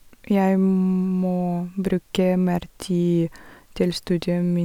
jeg må bruke mer tid til studium